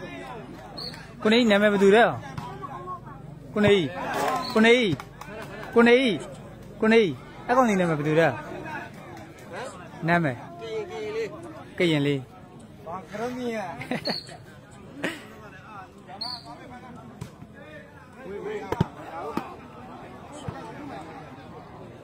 ကိုနေနာမည်ဘယ်သူလဲကိုနေကြီးကိုနေကြီးကိုနေကြီးကိုနေကြီးအကောင်နေနေမှာဘယ်သူလဲနားမယ်ကရင်လေးကရင်လေးဘာခရုံးကြီးอ่ะ